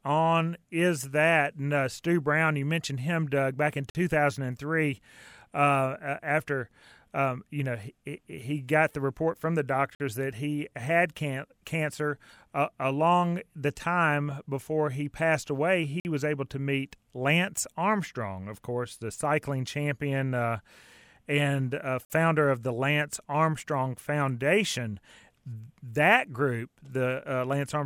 On, is that. And uh, Stu Brown, you mentioned him, Doug, back in 2003, uh, after. Um, you know, he, he, got the report from the doctors that he had can- cancer. Uh, along the time before he passed away, he was able to meet Lance Armstrong, of course, the cycling champion uh, and uh, founder of the Lance Armstrong Foundation that group, the uh, Lance